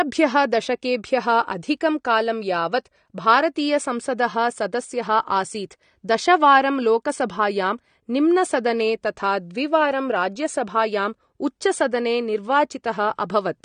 पञ्चभ्यः दशकेभ्यः अधिकं कालं यावत् भारतीयसंसदः सदस्यः आसीत्, दशवारं लोकसभायां, निम्नसदने, तथा द्विवारं राज्यसभायाम्, उच्चसदने निर्वाचितः अभवत्।